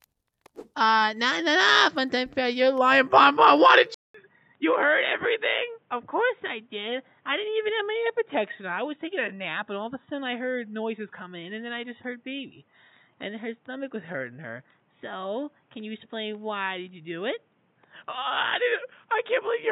Uh, nah, nah, nah, Funtime Fair, you're lying, Bonbon. Why did you? You heard everything? Of course I did. I didn't even have my ear protection. I was taking a nap, and all of a sudden I heard noises coming in, and then I just heard baby, and her stomach was hurting her. So, can you explain why did you do it? Oh, I didn't. I can't believe you